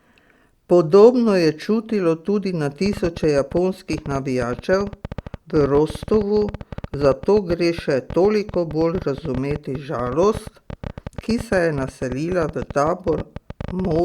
Podobno je čutilo tudi na tisoče japonskih navijačev v Rostovu, zato gre še toliko bolj razumeti žalost, ki se je naselila v tabor